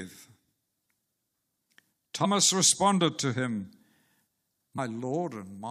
Thomas responded to him, My Lord and